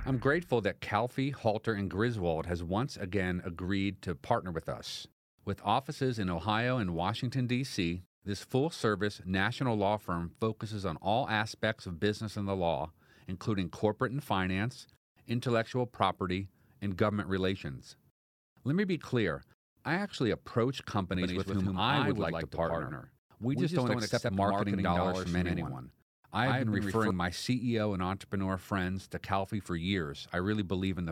I'm grateful that Calfee, Halter, and Griswold has once again agreed to partner with us. With offices in Ohio and Washington, D.C., this full service national law firm focuses on all aspects of business and the law, including corporate and finance, intellectual property, and government relations. Let me be clear I actually approach companies with whom I would like to partner. We just don't accept marketing dollars from anyone. I have been referring my CEO and entrepreneur friends to Calfee for years. I really believe in the